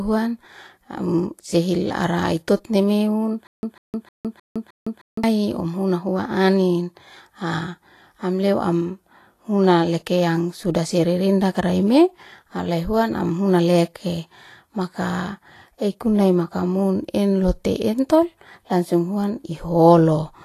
huan m si hil ara i totni meun mai'he um huna hua anin am leu am huna leke yang suda si reredak raime ai loy huan am huna leke, maka leku nai maka mun in lotu entol langsung huan i holo,